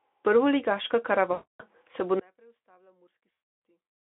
Prvoligaška karavana se bo najprej ustavila v Murski Soboti.